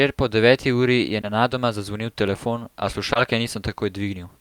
po deveti uri je nenadoma zazvonil telefon, a slušalke nisem takoj dvignil.